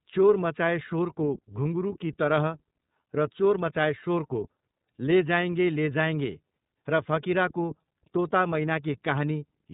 चोर मचाए शोरको 'घुँघरू की तरह' र चोर मचाए शोरको 'ले जाएँगे ले जाएँगे' र फकिराको 'तोता मैना की कहानी'